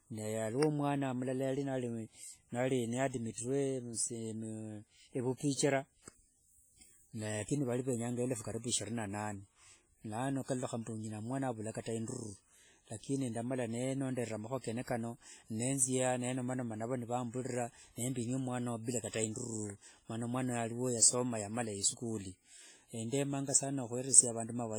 Nde aliwo mwane mulala ni ya admitirue msent ovukichira, na lakini venyanga elefu karibu ishirini na nane. Lano kalolekha mbu nginamwana auma kata indururu. Lakini ndamala nenonderera makhua kene kano, nethia nenomanoma inavo nivambulira nembinia mwana oyo bila kata indururu, mana mwana oyo aliwo ya soma mpaka yamala isikuli. Endemanga khueresia vandu